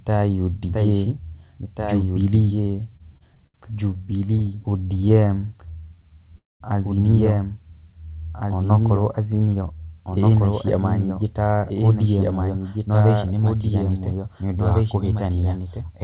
thaa ici nĩ ta UDA, Jubilee, ODM, Azimio, ona okorwo Azimio ĩna ciama nyingĩ ta ODM, no thaa ici nĩ matiganĩte nĩ ũndũ wa kũhĩtania